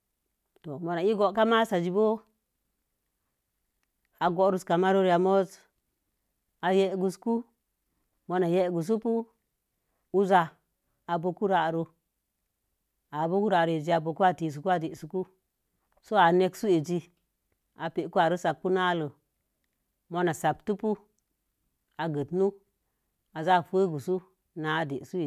mo̱o̱ na í bo̱o̱ka. Mo̱o̱ ii bo̱ka masasi bo̱o̱ āgoren ka marorii ya mosə ayekuguku ma yekusugu uza a boku rari ki sə ti su sə a nəksu a pəku are səku nalei, moona sa'amtu bu a gonon-a za afirkuwa na'a daisuji